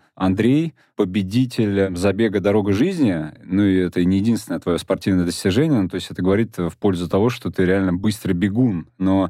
Андрей победитель забега «Дорога жизни», ну и это не единственное твое спортивное достижение, ну, то есть это говорит в пользу того, что ты реально быстрый бегун, но